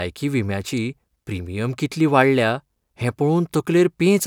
भलायकी विम्याची प्रीमियम कितली वाडल्या हें पळोवन तकलेर पेंच